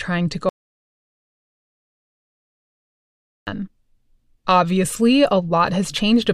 trying to go began. Obviously, a lot has changed